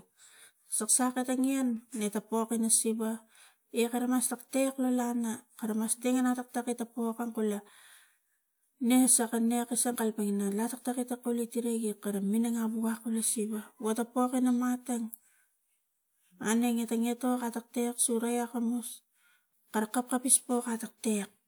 soksok ita ngian ne ta pok ina siva ia kara mas tektek lo lana mas tangina ta tektek ina ta pok kang kula ne soko ne kusang kalapang ina lak tektek ita kulit iri kara minang abua kula siva, tapok ina matang aunenge ta itok i tektek surek akamus kara kapkapis wo tektek.